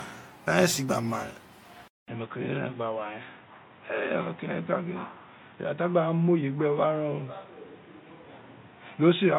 éé si gba ma ren onokeren we ren gba wa re e ọnọkeneu we gba gin, ira ta gba ra mu oye gbe no wa ren o o sit ra